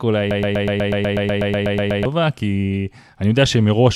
אולי, לטובה, כי אני יודע שמראש